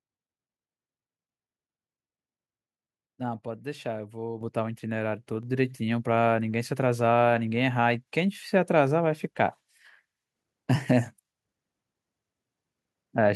Não, pode deixar, eu vou botar o itinerário todo direitinho para ninguém se atrasar, ninguém errar, e quem se atrasar vai ficar. É, a